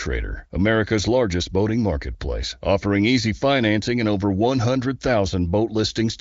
Trader, America's largest boating marketplace, offering easy financing and over 100,000 boat listings